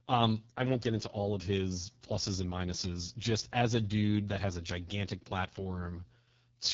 Um, I won't get into all of his pluses and minuses. Just as a dude that has a gigantic platform